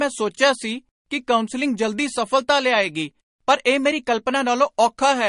ਮੈਂ ਸੋਚਿਆ ਸੀ ਕਿ ਕਾਉਂਸਲਿੰਗ ਜਲਦੀ ਸਫਲਤਾ ਲਿਆਏਗੀ, ਪਰ ਇਹ ਮੇਰੀ ਕਲਪਨਾ ਨਾਲੋਂ ਔਖਾ